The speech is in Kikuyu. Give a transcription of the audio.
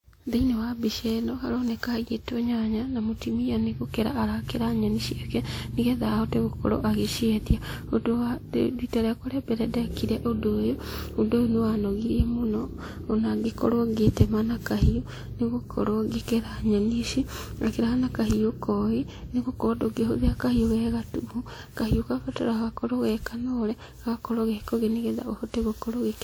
Thĩiniĩ wa mbica ĩno, haroneka haigĩtwo nyanya, na mũtimia nĩ gũkũra arakera nyeni ciake, nĩgetha ahote gũkorwo agĩciendia. Ũndũ wa, rita rĩakwa rĩa mbere ndekire ũndũ ũyũ, ũndũ ũyũ nĩ wanogirie mũno, ona ngĩkorwo ngĩĩtema na kahiũ, nĩgũkorwo ngĩkera nyeni ici, ndakeraga na kahiũ kogĩ, nĩgũkorwo ndũngĩhũthĩra kahiũ ge gatuhu, kahiũ gabataraga gũkorwo ge kanore, gakorwo ge kogĩ nĩgetha ahote gũkorwo ũgĩkera